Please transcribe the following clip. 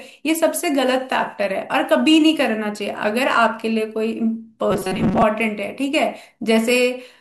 ये सबसे गलत फैक्टर है और कभी नहीं करना चाहिए अगर आपके लिए कोई पर्सन इंपॉर्टेंट है ठीक है जैसे